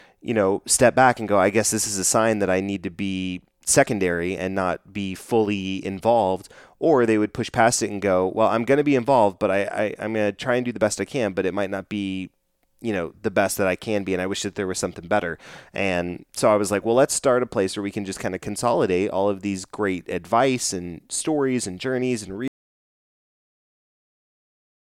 you know, step back and go, I guess this is a sign that I need to be secondary and not be fully involved. Or they would push past it and go, well, I'm going to be involved, but I, I, I'm going to try and do the best I can, but it might not be you know the best that I can be and I wish that there was something better. And so I was like, well, let's start a place where we can just kind of consolidate all of these great advice and stories and journeys and